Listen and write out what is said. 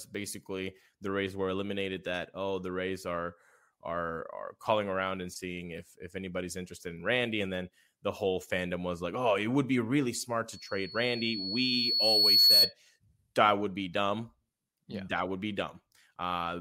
basically the Rays were eliminated that oh the Rays are are are calling around and seeing if if anybody's interested in Randy and then the whole fandom was like oh it would be really smart to trade Randy we always said that would be dumb yeah that would be dumb uh,